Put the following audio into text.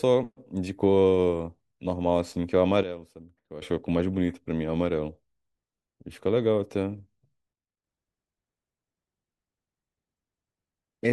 só de cor normal, assim, que é o amarelo, sabe? Que eu acho a cor mais bonita pra mim, é o amarelo. E fica legal até. É